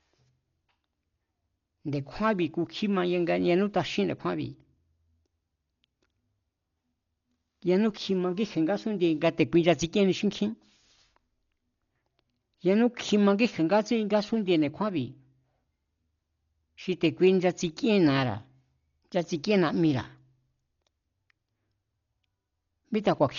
Nde̱kjúánbi̱, ku kjíma yanú taxín nde̱kjúánbi̱, yanú kjima kíkje̱e ngasún'ndie nga te̱kui nchatsikíénni xínkjín, yanú kjima kíkje̱ ngasún'ndie nde̱kjúánbi̱ xi te̱ kui nchatsikíen na̱ara̱, nchatsikíén na̱mira̱, míta ku̱a̱